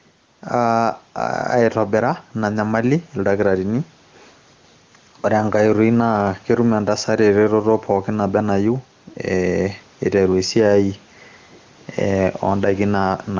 aitobira ina nyamali ildakitarini ore enkay oitoi naa ketum entasat eretoto pookin naba enayieu eiteru esiai oondaiki